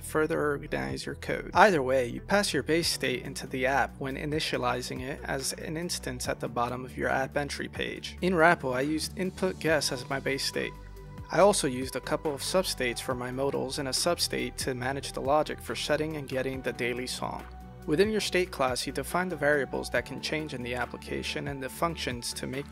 further organize your code. Either way, you pass your base state into the app when initializing it as an instance at the bottom of your app entry page. In Rapple, I used input guess as my base state. I also used a couple of substates for my modals and a substate to manage the logic for setting and getting the daily song. Within your state class, you define the variables that can change in the application and the functions to make